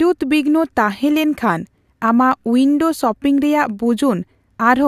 ᱱᱤᱨᱩᱫᱵᱤᱜᱱᱚ ᱛᱟᱦᱮᱸ ᱞᱮᱱᱠᱷᱟᱱ ᱟᱢᱟᱜ ᱩᱭᱤᱱᱰᱳ ᱥᱚᱯᱤᱝ ᱨᱮᱭᱟᱜ ᱵᱩᱡᱩᱱ ᱟᱨᱦᱚᱸ